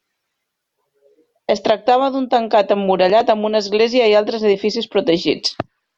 Es tractava d'un tancat emmurallat amb una església i altres edificis protegits.